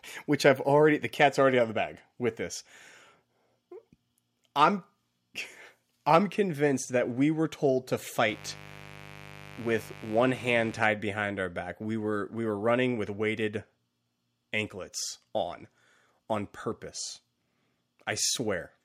which I've already the cat's already out of the bag with this. I'm I'm convinced that we were told to fight with one hand tied behind our back. We were we were running with weighted anklets on on purpose. I swear.